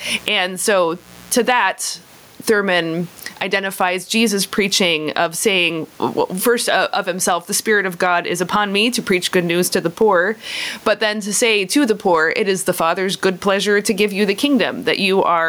and so to that, Thurman identifies Jesus' preaching of saying, first uh, of himself, the Spirit of God is upon me to preach good news to the poor, but then to say to the poor, it is the Father's good pleasure to give you the kingdom, that you are